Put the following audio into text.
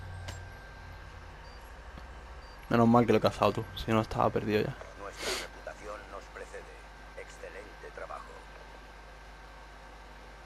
Menos mal que lo he cazado tú, si no estaba perdido ya.